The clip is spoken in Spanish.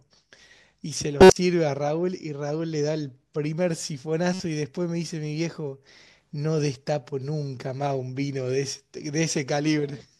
y se lo sirve a Raúl y Raúl le da el primer sifonazo y después me dice mi viejo, no destapo nunca más un vino de ese, de ese calibre.